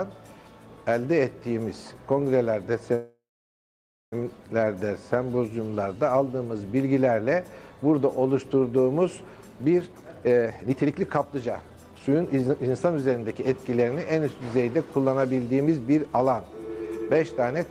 elde ettiğimiz kongrelerde, seminerlerde, sembozyumlarda aldığımız bilgilerle burada oluşturduğumuz bir e, nitelikli kaplıca suyun insan üzerindeki etkilerini en üst düzeyde kullanabildiğimiz bir alan. Beş tane